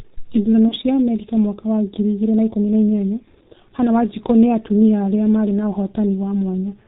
ithurano cia Amerika mwaka wa ngiri igĩrĩ na ikumi na inyanya: hannah wanjiku na atumia arĩa marĩ naũhotani wa mwanya